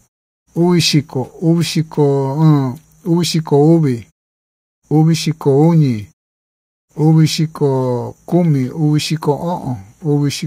Uvixhiko oon, uvixhiko uvi, uvixhiko uñi, uvixhiko komi, uvixhiko o'on,